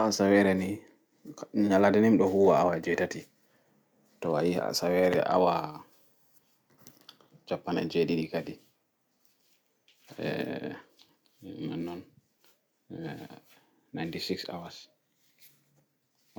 asawere nyalanɗe ni miɗo huwa awa jetati toh ayi asawere awa cappan e' jeɗiɗi e'